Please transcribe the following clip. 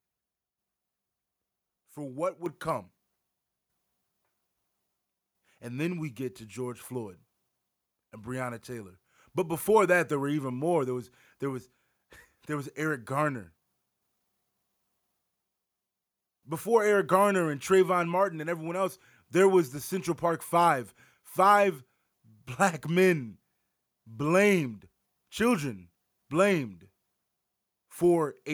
for what would come. And then we get to George Floyd and Breonna Taylor. But before that, there were even more. There was there was there was Eric Garner. Before Eric Garner and Trayvon Martin and everyone else, there was the Central Park Five. Five black men blamed, children blamed for a